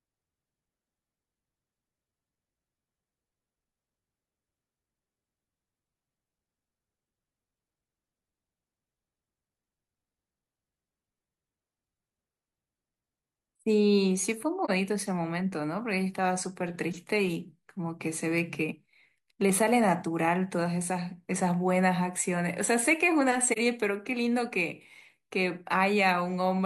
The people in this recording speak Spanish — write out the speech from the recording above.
Sí, sí fue muy bonito ese momento, ¿no? Porque ella estaba súper triste y como que se ve que le sale natural todas esas, esas buenas acciones. O sea, sé que es una serie, pero qué lindo que, que haya un hombre